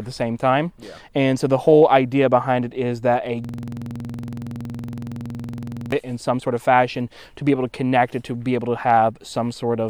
at the same time. Yeah. And so the whole idea behind it is that a it in some sort of fashion to be able to connect it to be able to have some sort